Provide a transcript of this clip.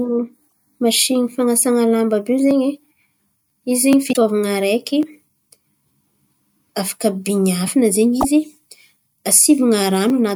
masìny fan̈asana lamba àby io zen̈y, izy zen̈y fitaovan̈a araiky afaka bin̈iafina zen̈y izy asivan̈a rano